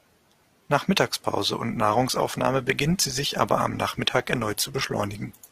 Nach Mittagspause und Nahrungsaufnahme beginnt sie sich aber am Nachmittag erneut zu beschleunigen.